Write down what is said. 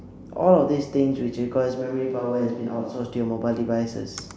all of these things which requires memory power has been outsourced to your mobile devices